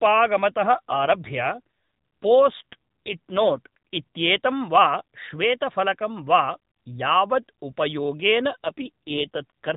आरभ्य पोस्ट्इट्नोट् इत्येतं वा श्वेतफलकं वा यावद् उपयोगेन अपि एतत्